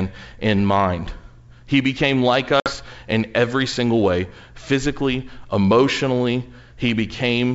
in mind. He became like us in every single way physically, emotionally. He became